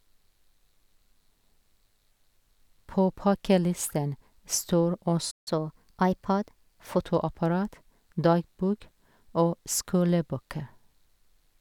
På pakkelisten står også iPod, fotoapparat, dagbok - og skolebøker.